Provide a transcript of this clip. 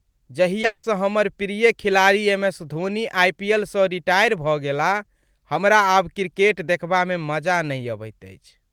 जाहियासँ हमर प्रिय खिलाड़ी एम.एस.धोनी आइपीएलसँ रिटायर भऽ गेलाह, हमरा आब क्रिकेट देखबामे मजा नहि अबैत अछि।